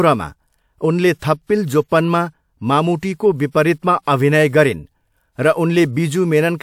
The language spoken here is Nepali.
सोह्रमा, उनले थप्पिल जोप्पनमा मामुटीको विपरीतमा अभिनय गरिन्, र उनले बिजु मेननका